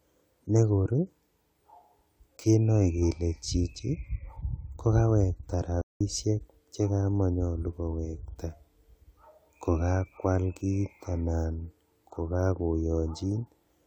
nekor kenoe kele chichi kokawekta rabishek chekamanyolu kowekta kokakwal kit anan kokokoyonjin